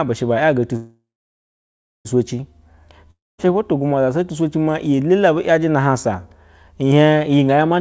gabu she ba yaga tu soci ma iyi elele abu yaje na hausa, ihen iyi ga